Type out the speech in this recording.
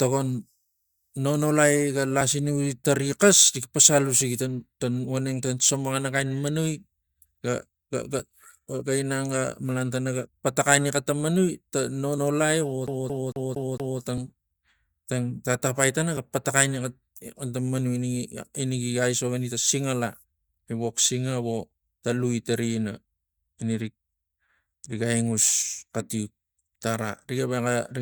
togon nonolai ga lasinugi tarikas rik pasal usigi tang tang voneng tang sobuxan kain manui ga- ga- ga- ga inang ga malan tana ga pataxai ini xak tang manui ta nonolai votang tang tatapai tana ga pataxai ini xak tang manui ina gi- gi aisok in singa la gi wok singa vo ta lui tari ina- ina- ina rik riga ingus xatiut tar ariga veka